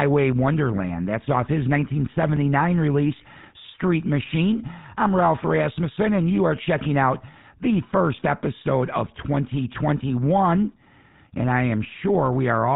Highway Wonderland. That's off his 1979 release, Street Machine. I'm Ralph Rasmussen, and you are checking out the first episode of 2021. And I am sure we are all